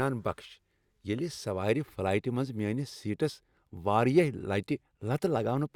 بخش ییٚلہ سوارِ فلائٹِہ منز میانس سیٹس واریاہ لٹِہ لتہٕ لگاونہٕ